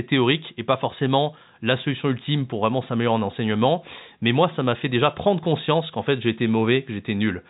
théoriques et pas forcément la solution ultime pour vraiment s'améliorer en enseignement mais moi ça m'a fait déjà prendre conscience qu'en fait j'étais mauvais que j'étais nul